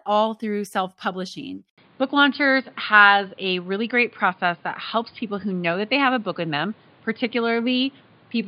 all through self publishing. Book Launchers has a really great process that helps people who know that they have a book in them, particularly